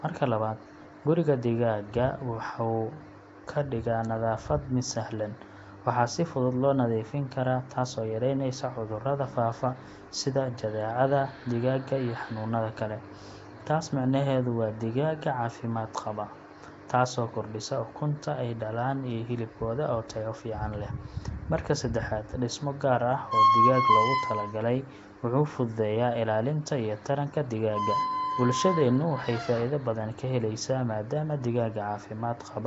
Marka labaad, guriga digaagga wuxuu ka dhigaa nadaafad mid sahlan. Waxaa si fudud loo nadiifin karaa, taas oo yaraynaysa cudurrada faafa sida jadeecada digaagga iyo xanuunada kale. Taas micnaheedu waa digaagga caafimaad qaba, taasoo kordhisa ukunta ay dhalaan iyo hilibkooda oo tayo fiican leh. Marka saddexaad, dhismo gaar ah oo digaag loogu talagalay wuxuu fududeeyaa ilaalinta iyo taranka digaagga. Bulshadeennu waxay faa’iido badan ka helaysaa, maadaama digaagga caafimaad qaba